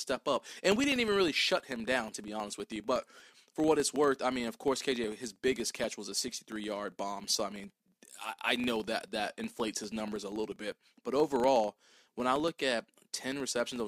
step up. And we didn't even really shut him down, to be honest with you. But for what it's worth, I mean, of course, KJ, his biggest catch was a 63 yard bomb. So, I mean, I, I know that that inflates his numbers a little bit. But overall, when I look at 10 receptions over